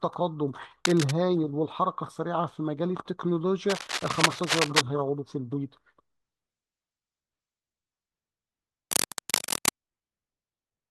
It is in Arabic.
التقدم الهايل والحركة السريعة في مجال التكنولوجيا ال 15 دول هيقعدوا في البيت